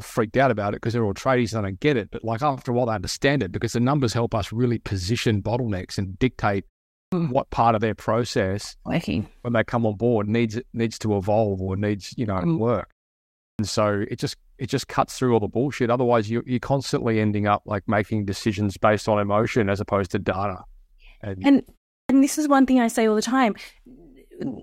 freaked out about it because they're all tradies and they don't get it. But like after a while, they understand it because the numbers help us really position bottlenecks and dictate Mm. what part of their process Working. when they come on board needs needs to evolve or needs you know mm. work, and so it just it just cuts through all the bullshit. Otherwise, you, you're constantly ending up like making decisions based on emotion as opposed to data. and, and- and this is one thing I say all the time.